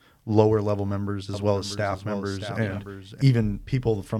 lower level members as well as staff members and yeah even people from